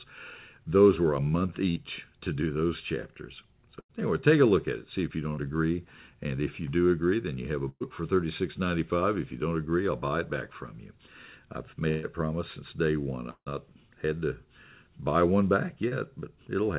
Those were a month each to do those chapters. So anyway, take a look at it, see if you don't agree, and if you do agree, then you have a book for thirty-six ninety-five. If you don't agree, I'll buy it back from you. I've made that promise since day one. not had to buy one back yet, but it'll